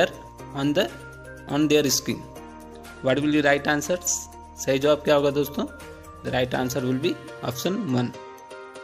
on the on their skin what will you right answer सही जवाब क्या होगा दोस्तों the right answer will be option one